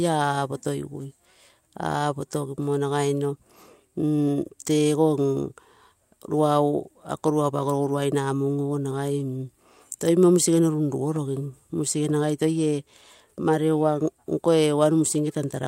oipotokui, apotogimo nagai nno mm tego mau ako rua apagogu mai namusu nagai toi mimo musige runrugosi musige mareua nkoo musi nke tantarakogim